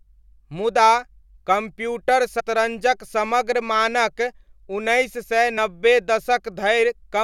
मुदा, कम्प्यूटर शतरञ्जक समग्र मानक उन्नैस सय नब्बे दशक धरि